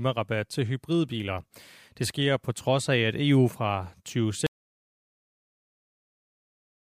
klimarabat til hybridbiler. Det sker på trods af, at EU fra 2026